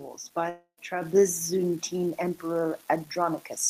jewels by Trapezuntine Emperor Andronicus.